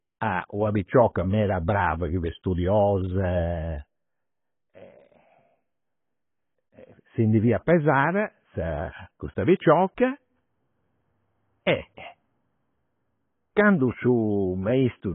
a una picioca meda brava, chi fiat studiosa e si ndi fiat pesada, custa picioca, e candu su maistu